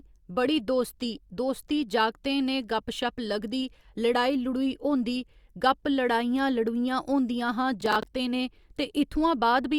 बड़ी दोस्ती दास्ती जागतें ने गपशप लगदी लड़ाई लड़ूई होंदी गप लड़ाई लड़ूइयां होंदियां हां जागतें ने ते इत्थुआं बाद भी